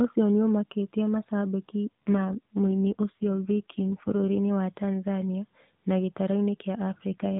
ũcio nĩumakitie macambĩki ma mũini ũcio Viking bũrũri-inĩ wa Tanzania na gĩtaroinĩ kia Afrika